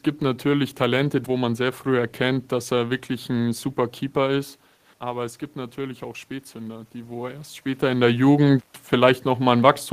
gibt natürlich Talente, wo man sehr früh erkennt, dass er wirklich ein super Keeper ist. Aber es gibt natürlich auch Spätzünder, die wo erst später in der Jugend vielleicht nochmal einen